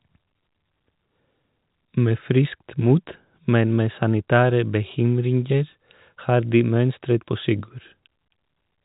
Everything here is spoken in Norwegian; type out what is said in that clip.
Med friskt mot, men med sanitære bekymringer, har de mønstret på "Sigurd".